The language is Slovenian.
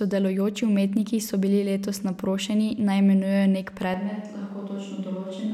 Sodelujoči umetniki so bili letos naprošeni, naj imenujejo nek predmet, lahko točno določen